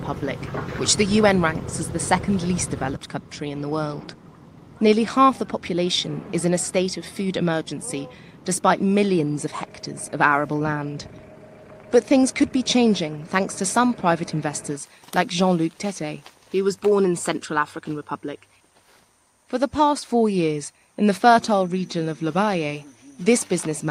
Republic, which the UN ranks as the second least developed country in the world. Nearly half the population is in a state of food emergency, despite millions of hectares of arable land. But things could be changing thanks to some private investors like Jean Luc Tete, who was born in Central African Republic. For the past four years, in the fertile region of Lobaye. This businessman